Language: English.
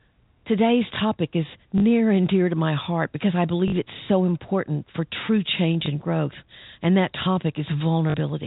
Today's topic is near and dear to my heart because I believe it's so important for true change and growth. And that topic is vulnerability.